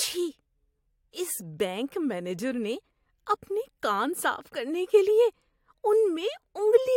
چھی۔ اس bank manager نے اپنے کان صاف کرنے کے لیے ان میں انگلی